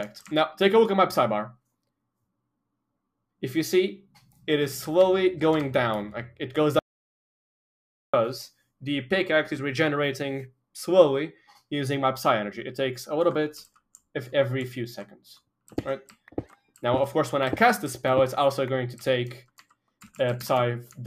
expect. Now, take a look at my Psy bar. If you see, it is slowly going down. It goes down because the pickaxe is regenerating slowly using my Psy energy. It takes a little bit if every few seconds. Right? Now, of course, when I cast the spell, it's also going to take uh,